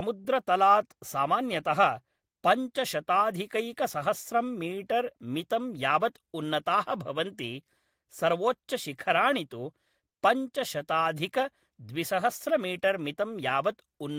समुद्रतलात् सामान्यतः पञ्चशताधिकैकसहस्रं मीटर् मितं यावत् उन्नताः भवन्ति, सर्वोच्चशिखराणि तु पञ्चशताधिकद्विसहस्रमीटर् मितं यावत्